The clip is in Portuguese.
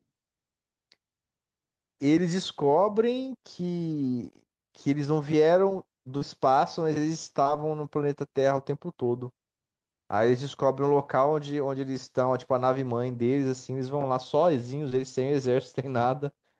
eles descobrem que, que eles não vieram do espaço, mas eles estavam no planeta Terra o tempo todo. Aí eles descobrem o local onde, onde eles estão, tipo a nave mãe deles, assim, eles vão lá sozinhos, eles sem exército, sem nada,